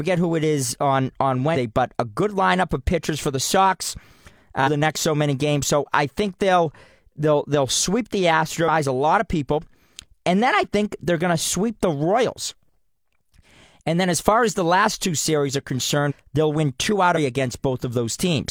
forget who it is on on Wednesday. But a good lineup of pitchers for the Sox uh, the next so many games. So I think they'll they'll they'll sweep the Astros, surprise a lot of people, and then I think they're going to sweep the Royals. And then as far as the last two series are concerned, they'll win two out against both of those teams.